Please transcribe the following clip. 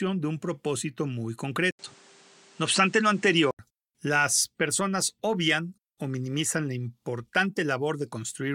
de un propósito muy concreto. No obstante lo anterior, las personas obvian o minimizan la importante labor de construir